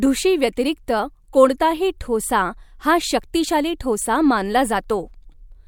ढुशी व्यतिरिक्त कोणताही ठोसा हा शक्तिशाली ठोसा मानला जातो.